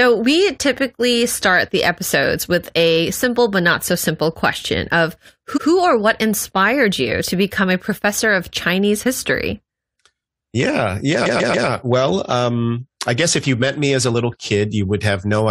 So we typically start the episodes with a simple but not so simple question of who or what inspired you to become a professor of Chinese history? Yeah, yeah. Well, um, I guess if you met me as a little kid, you would have no